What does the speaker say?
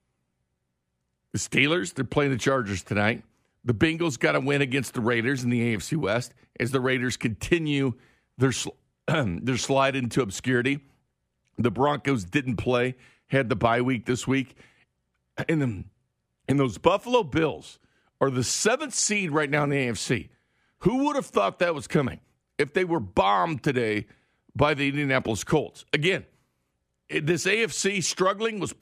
The Steelers, they're playing the Chargers tonight. The Bengals got a win against the Raiders in the AFC West as the Raiders continue their, sl- their slide into obscurity. The Broncos didn't play, had the bye week this week. And then um, and those Buffalo Bills are the seventh seed right now in the AFC. Who would have thought that was coming if they were bombed today by the Indianapolis Colts? Again, this AFC struggling was